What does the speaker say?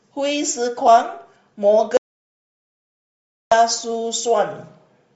Hsu Tse Kwang Morgan Chia Choo Suan